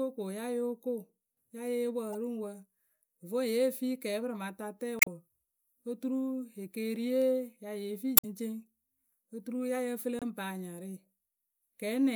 ko wǝ́ ya yo ko, ya ye yee wǝ ri ŋ wǝ. Voŋ ye fii kɛɛpǝrɩmatatǝ wǝǝ, oturu ekeeriye ya ye fii jeŋcejɛŋce oturu ya yǝ fǝ lǝ ŋ pǝ anyarɩ, Kɛɛnɛŋtǝ